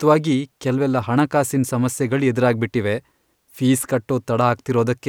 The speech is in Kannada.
ಕೆಲ್ವೆಲ್ಲ ಹಣಕಾಸಿನ್ ಸಮಸ್ಯೆಗಳ್ ಎದ್ರಾಗ್ಬಿಟಿವೆ. ಫೀಸ್ ಕಟ್ಟೋದ್ ತಡ ಆಗ್ತಿರೋದಕ್ಕೆ